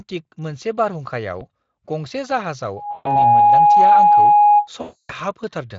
मोनसे बारहुंखायाव गंसे जाहाजाव मोन्दांथिआआंखौ संखिहाबहोथारदों।